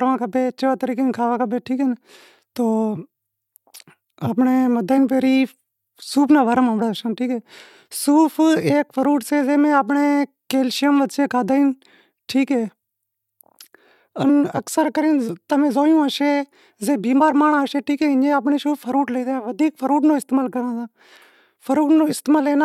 کرنڑ کھپے، چاں طریوے ماہ کھاواں کھپے، ٹھیک اے، تو آنپڑے صوف رے باراں ماہ بدھائیساں، ٹھیک اے، صوف ایک فروٹ سے زے میں آنپڑے کیلشیم سے، ٹھیک اے، ان اکثر کرے تمیں زویوں ہوشے کی بیمار مانڑاں سے صوف فروٹ لئی زاشیں، ودھیک فروٹ رو استعمال کراں تا، فروٹ رو استعمال اینا